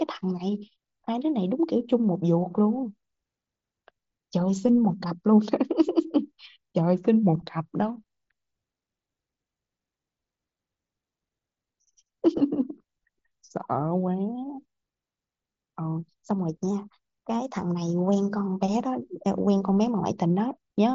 cái thằng này hai đứa này đúng kiểu chung một ruột luôn trời sinh một cặp luôn trời sinh một cặp đó sợ quá ờ xong rồi nha cái thằng này quen con bé đó à, quen con bé mà ngoại tình đó nhớ